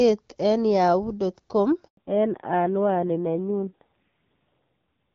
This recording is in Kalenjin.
en yahoo dot com en anwaninyun